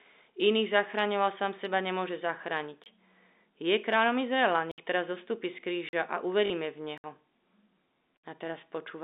Iných zachraňoval, sám seba nemôže zachrániť. Je kráľom Izraela, nech teraz zostupí z kríža a uveríme v neho. A teraz